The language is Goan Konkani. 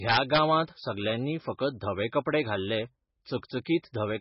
ह्या गांवांत सगल्यांनी फकत धवे कपडे घाल्ले, चकचकीतधवे